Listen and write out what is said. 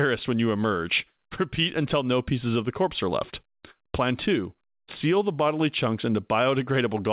embarrassed when you emerge. Repeat until no pieces of the corpse are left. Plan 2 Seal the bodily chunks into biodegradable